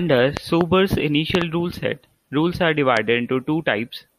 Under Suber's initial ruleset, rules are divided into two types: